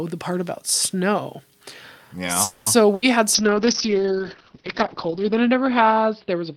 the part about snow. Yeah. So we had snow this year. It got colder than it ever has. There was a